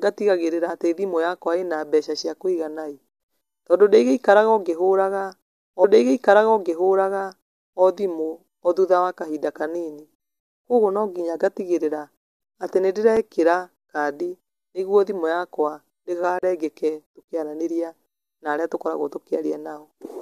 ngatigagĩrĩra thimũ yakwa ĩna mbeca cia kũigana ĩ, tondũ ndĩgĩikaraga ngĩhũra o thimũ o thutha wa kahinda kanini, kwoguo no nginya ngatigĩrĩra atĩ nĩ ndĩrekĩra kandi nĩguo thimũ yakwa ndĩkarengeke, tũkĩaranĩria narĩa tũkoragwo tũkĩaria nao.